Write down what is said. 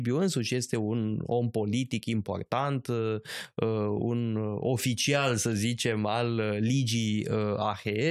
însuși este un om politic important, un oficial, să zicem, al ligii aheene